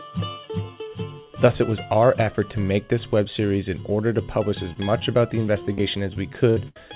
Thus, it was our effort to make this web series in order to publish as much about the investigation as we could